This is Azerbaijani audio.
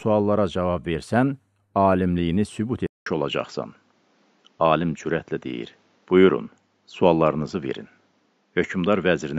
suallara cavab versən, alimliyini sübut etmiş olacaqsan. Alim cürətlə deyir, buyurun, suallarınızı verin. Hökümdar vəzirinə